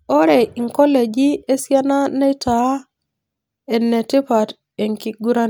Ore inkoleji esiana neitaa enetipat enkiguraitin